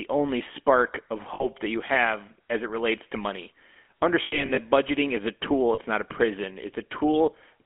only spark of hope that you have as it relates to money. Understand that budgeting is a tool, it's not a prison. It's a tool